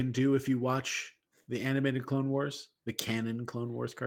can do if you watch the animated Clone Wars, the canon Clone Wars